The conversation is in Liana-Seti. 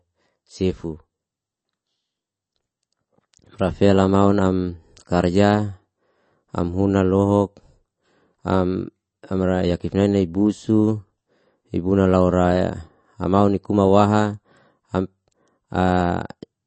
sefu. rafela maun nam karja amhuna lohok am amraya kitanenek ya busu ibona laura ya hamau nikumawaha ham ha